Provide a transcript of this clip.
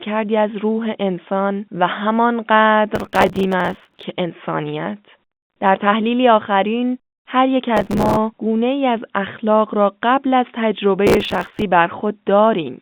کردی از روح انسان و همانقدر قدیم است که انسانیت. در تحلیلی آخرین، هر یک از ما گونه ای از اخلاق را قبل از تجربه شخصی بر خود داریم.